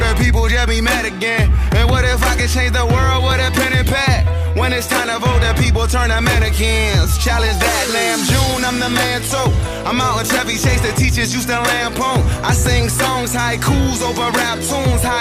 the people just be mad again. And what if I could change the it's time to vote that people turn to mannequins. Challenge that lamb. June, I'm the man too. I'm out in Chevy Chase, the teachers used to lampoon. I sing songs, haikus over rap tunes, high